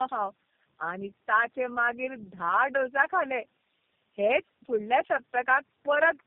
हांव आनी ताचे मागीर धा डोसा खाले. हेंच फुडल्या सप्तकांत परत